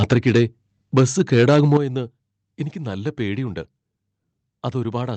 യാത്രയ്ക്കിടെ ബസ് കേടാകുമോയെന്ന് എനിക്ക് നല്ല പേടിയുണ്ട് , അത് ഒരുപാട്